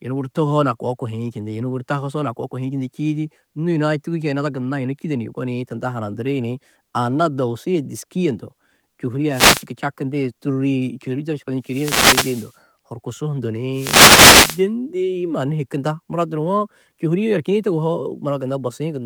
yunu guru tohoo ni a koo kohiĩ čindi. Yunu guru tagusoo ni a koo kohiĩ čindi. Čiidi nû yunu-ã tohî čîĩ yuna ada gunna ni yunu čîde yugó nii tunda harandiri ni anna dogusu yê dûski yê ndo čôhuri a hi su čûku čakindi tûrri čôhuri-ĩ to hi su kôčindi čôhuri a hi su kôčindi horkusu hundu ni de ndîi mannu hikinda mura duruwo čôhuri-ĩ yerčini toguhoo mura gunna bosĩ